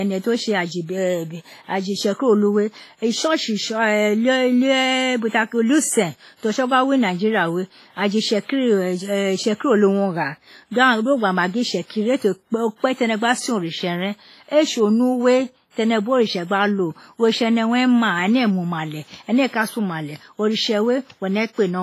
ene to be aja ibegin afitsekiri olu we ichurch whi usen to tsigna wi nigena we aja itsekiri itsekiri olu una gha di wo gba sen oritse ren ee tse owuwe tana boritse gha lo, oritse owun ene ma ene eka sen umale oritse we wene kpe ni